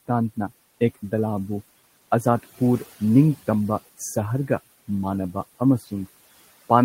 ꯁꯨꯜꯇꯥꯟꯅ ꯑꯦꯛꯗꯂꯥꯕꯨ ꯑꯖꯥꯗꯄꯨꯔ ꯅꯤꯡꯇꯝꯕ ꯁꯍꯔꯒ ꯃꯥꯟꯅꯕ ꯑꯃꯁꯨꯡ